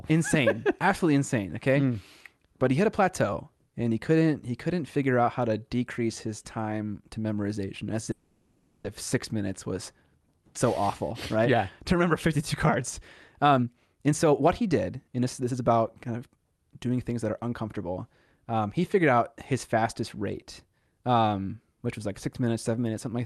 insane, absolutely insane. Okay, mm. but he hit a plateau and he couldn't he couldn't figure out how to decrease his time to memorization as if six minutes was so awful right yeah to remember 52 cards um, and so what he did and this this is about kind of doing things that are uncomfortable um, he figured out his fastest rate um, which was like six minutes seven minutes something like